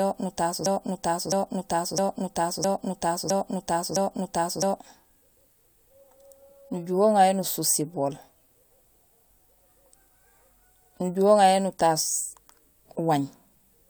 yo nutaas nujuhé uŋaar yo nusuus sibool, nujuhé uŋaar yo nutaas waañ,